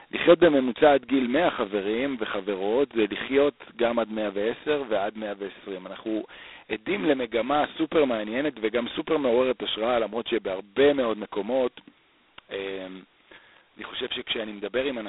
לחיות בממוצע עד גיל 100 חברים וחברות זה לחיות גם עד 110 ועד 120. אנחנו עדים למגמה סופר מעניינת וגם סופר מעוררת השראה, למרות שבהרבה מאוד מקומות, אה, אני חושב שכשאני מדבר עם